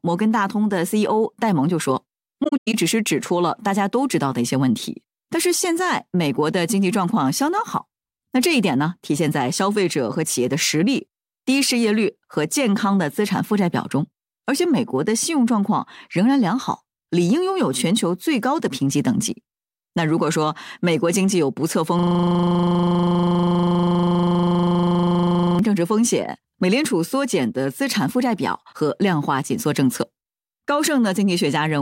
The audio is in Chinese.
摩根大通的 CEO 戴蒙就说：“穆迪只是指出了大家都知道的一些问题。”但是现在美国的经济状况相当好，那这一点呢体现在消费者和企业的实力、低失业率和健康的资产负债表中。而且美国的信用状况仍然良好，理应拥有全球最高的评级等级。那如果说美国经济有不测风政治风险、美联储缩减的资产负债表和量化紧缩政策。高盛的经济学家认